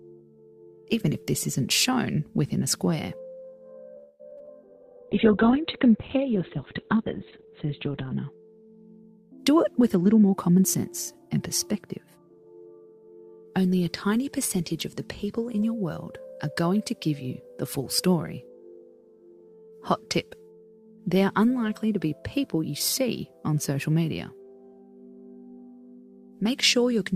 even if this isn't shown within a square. If you're going to compare yourself to others, says Jordanna, do it with a little more common sense and perspective. Only a tiny percentage of the people in your world are going to give you the full story. Hot tip they're unlikely to be people you see on social media. Make sure you're